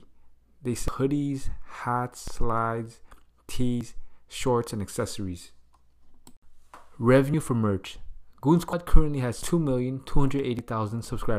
They sell hoodies, hats, slides, tees, shorts, and accessories. Revenue for merch. Goonzquad currently has 2,280,000 subscribers.